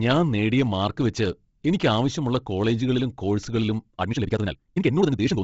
ഞാൻ നേടിയ മാർക്കുവച്ച് എനിക്ക് ആവശ്യമുള്ള കോളേജുകളിലും കോഴ്സുകളിലും അഡ്മിഷൻ ലഭിക്കാത്തതിനാൽ എനിക്ക് എന്നോട് തന്നെ ദേഷ്യം തോന്നുന്നു